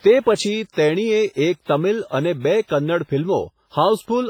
તે પછી, તેણીએ એક તમિલ અને બે કન્નડ ફિલ્મો, 'હાઉસફુલ'